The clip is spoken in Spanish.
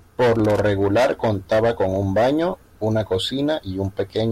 Por lo regular contaba con un baño, una cocina y un pequeño